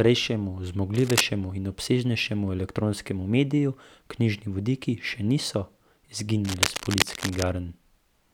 hitrejšemu, zmogljivejšemu in obsežnejšemu elektronskemu mediju knjižni vodniki še niso izginile s polic knjigarn.